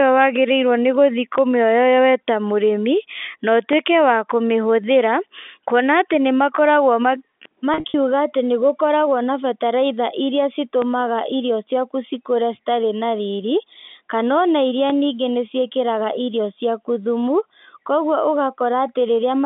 wagĩrĩirwo ní gũthi kũmĩoya we ta mũrĩmi, na ũtwĩke wa kũmíhũthĩra, kuona atĩ nĩmakoragwo ma, makiuga atĩ nĩgũkoragwo na bataraitha iria citũmaga irio ciaku cikũre citarĩ na riri, kanona iria ningĩ nĩciĩkĩraga irio ciaku thumu, koguo ũgakora atĩ rĩrĩa